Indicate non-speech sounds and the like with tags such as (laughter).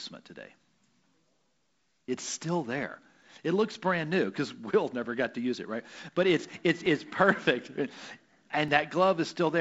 basement today? It's still there. It looks brand new because (laughs) Will never got to use it, right? But it's, it's, it's perfect. And that glove is still there.